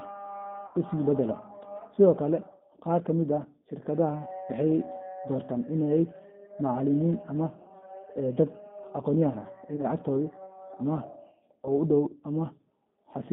isu beddelo. Sidoo kale, qaar ka mid ah shirkadaha waxay doortaan in ay la macaamilaan suuqyada ay lacagtu u dhowdahay ama